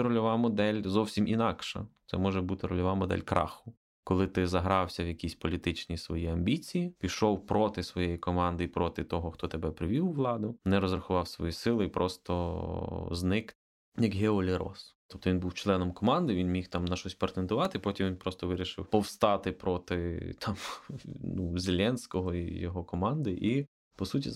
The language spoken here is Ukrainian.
рольова модель зовсім інакша. Це може бути рольова модель краху. Коли ти загрався в якісь політичні свої амбіції, пішов проти своєї команди і проти того, хто тебе привів у владу, не розрахував свої сили і просто зник, як геолірос. Тобто він був членом команди, він міг там на щось претендувати, потім він просто вирішив повстати проти там ну, Зеленського і його команди і по суті,